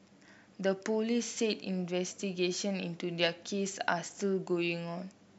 the police said investigation into their cases are still going on